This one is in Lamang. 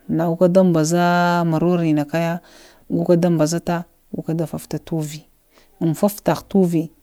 goka ɗaɓazata mororena kaya goka da ɓazata warke da fafuka tumukə an fafataka muvə